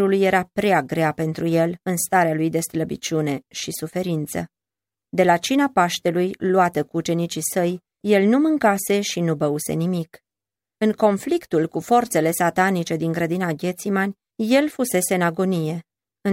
era prea grea pentru el în starea lui de slăbiciune și suferință. De la cina Paștelui, luată cu ucenicii săi, el nu mâncase și nu băuse nimic. În conflictul cu forțele satanice din grădina Ghețimani, el fusese în agonie,